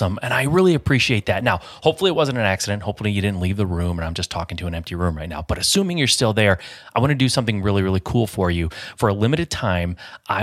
And I really appreciate that. Now, hopefully it wasn't an accident. Hopefully you didn't leave the room and I'm just talking to an empty room right now. But assuming you're still there, I want to do something really, really cool for you. For a limited time, I